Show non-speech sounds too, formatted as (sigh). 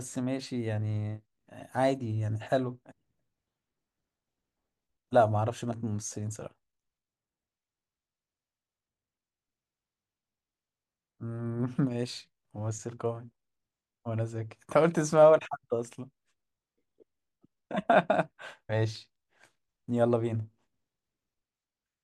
بس ماشي يعني عادي يعني حلو لا ما اعرفش بنات ممثلين صراحة مم، (laughs) ماشي ممثل كوميدي وانا ذكي انت قلت اسمها اول حد اصلا (laughs) ماشي يلا بينا